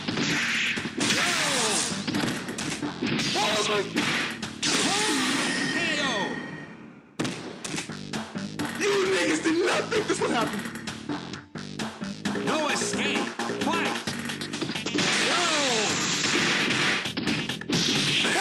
You niggas did not think this would happen.